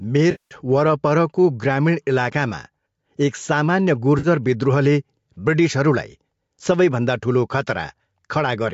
मेरठ वरपरको ग्रामीण इलाकामा, एक सामान्य गुर्जर विद्रोहले ब्रिटिसहरूलाई सबैभन्दा ठुलो खतरा खडा गऱ्यो।